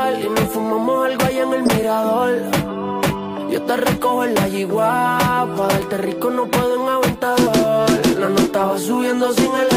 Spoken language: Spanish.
y nos fumamos algo allá en el mirador. Yo te recojo en la yigua, pa' darte rico no puedo en aventador. La no estaba subiendo sin